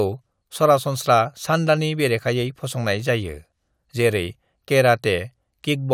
सरासनस्रा सान्डानि बेरेखायै फसंनाय जायो, जेरै केराटे,